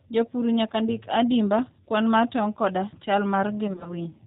Jopur nyaka ndik adimba kwan mar tong' koda chal mar ngima winy.